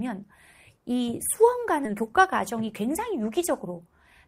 이수원과는 교과 과정이 굉장히 유기적으로